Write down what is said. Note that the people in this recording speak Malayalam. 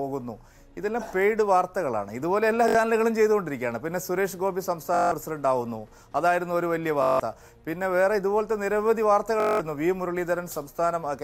പോകുന്നു ഇതെല്ലാം പെയ്ഡ് വാർത്തകളാണ് ഇതുപോലെ എല്ലാ ചാനലുകളും ചെയ്തുകൊണ്ടിരിക്കുകയാണ് പിന്നെ സുരേഷ് ഗോപി സംസ്ഥാന പ്രസിഡന്റ് ആവുന്നു അതായിരുന്നു ഒരു വലിയ വാർത്ത പിന്നെ വേറെ ഇതുപോലത്തെ നിരവധി വാർത്തകൾ വരുന്നു വി മുരളീധരൻ സംസ്ഥാനം